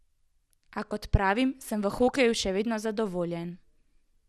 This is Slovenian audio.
A kot pravim, sem v hokeju še vedno zadovoljen.